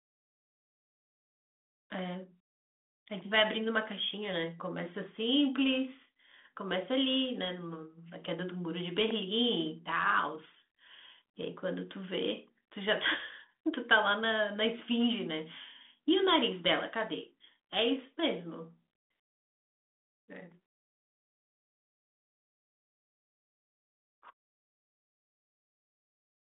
É. É que vai abrindo uma caixinha, né? Começa simples, começa ali, né? no- Na queda do muro de Berlim e tal. E aí quando tu vê, tu já tá, tu tá lá na, na esfinge, né? E o nariz dela, cadê? É isso mesmo. É.